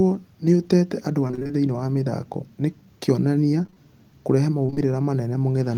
.....nĩũĩtete andũ anene thĩinĩ wa mĩthako nĩkĩonania ....kũrehe maumerera manene